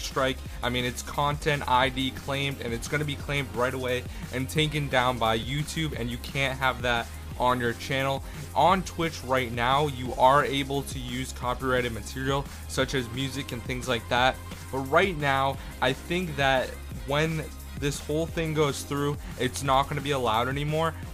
strike. I mean, it's content ID claimed and it's going to be claimed right away and taken down by YouTube and you can't have that on your channel. On Twitch right now, you are able to use copyrighted material such as music and things like that. But right now, I think that when this whole thing goes through, it's not going to be allowed anymore,